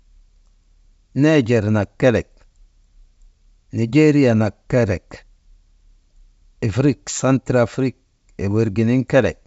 neejer nak kelek, nijeeriya nak kelek, ifirik sentre afrik wirginiŋ kelek,